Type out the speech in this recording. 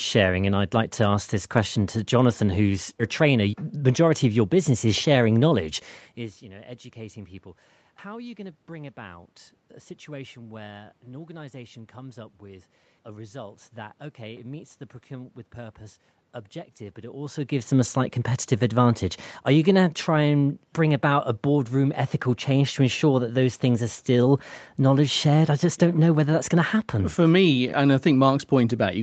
sharing. And I'd like to ask this question to Jonathan, who's a trainer. Majority of your business is sharing knowledge, is you know educating people. How are you going to bring about a situation where an organisation comes up with a result that okay, it meets the procurement with purpose objective, but it also gives them a slight competitive advantage. Are you going to try and bring about a boardroom ethical change to ensure that those things are still knowledge shared? I just don't know whether that's going to happen. For me, and I think Mark's point about you've